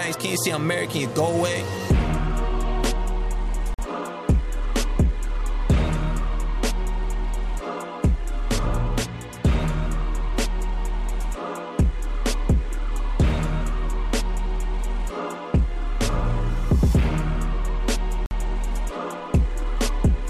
things, can't see You go away.